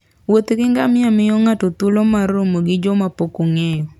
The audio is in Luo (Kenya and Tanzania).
Wuoth gi ngamia miyo ng'ato thuolo mar romo gi joma pok ong'eyo.